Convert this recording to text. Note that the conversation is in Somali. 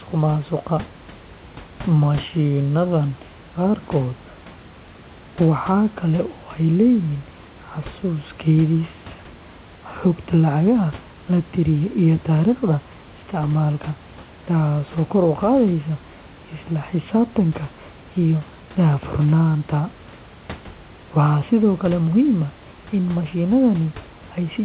musuqmaasuqa. Mashiinnada qaarkood waxa kale oo ay leeyihiin xasuus kaydisa xogta lacagaha la tiriyay iyo taariikhda isticmaalka, taasoo kor u qaadaysa isla xisaabtanka iyo daahfurnaanta. Waxaa sidoo kale muhiim ah in mashiinnadani ay si